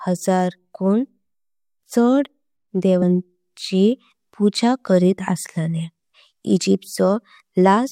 हजार कुन चड देवांची पूजा करित। असलाले इजिप्त छो लास्ट